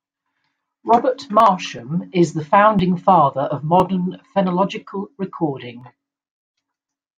Robert Marsham is the founding father of modern phenological recording.